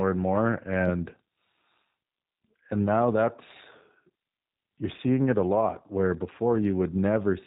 and more. And, and now that's, you're seeing it a lot where before you would never